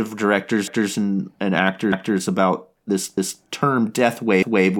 of directors and, and actors about this term death wave,